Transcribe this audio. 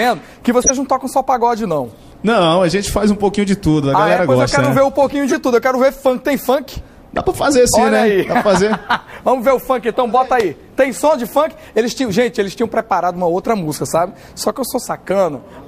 que vocês não tocam só pagode, não. Não, a gente faz um pouquinho de tudo, a ah, é? galera é? pois gosta. eu quero né? ver um pouquinho de tudo, eu quero ver funk, tem funk? Dá pra fazer sim, Olha né? Aí. Dá pra fazer. Vamos ver o funk então, bota aí. Tem som de funk? Eles tinham, gente, eles tinham preparado uma outra música, sabe? Só que eu sou sacano.